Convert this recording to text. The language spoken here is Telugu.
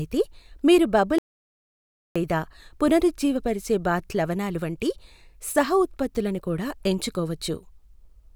అయితే, మీరు బబుల్ లేదా పునరుజ్జీవపరిచే బాత్ లవణాలు వంటి సహ ఉత్పత్తులను కూడా ఎంచుకోవచ్చు.